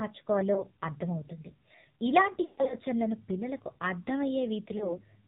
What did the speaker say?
మార్చుకోవాలో అర్థమవుతుంది ఇలాంటి ఆలోచనలను పిల్లలకు అర్థమయ్యే రీతిలో